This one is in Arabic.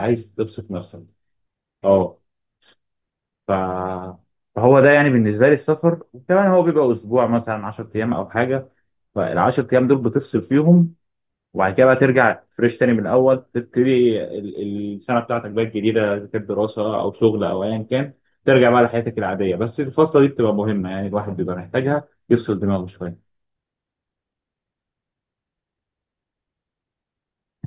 عايز تبسط نفسك أه ف... فهو ده يعني بالنسبة لي السفر وكمان هو بيبقى أسبوع مثلا 10 أيام أو حاجة فالعشر أيام دول بتفصل فيهم وبعد كده بقى ترجع فريش تاني من الاول تبتدي ال- السنه بتاعتك بقى الجديده اذا كانت دراسه او شغل او ايا كان ترجع بقى لحياتك العاديه بس الفاصله دي بتبقى مهمه يعني الواحد بيبقى محتاجها يفصل دماغه شويه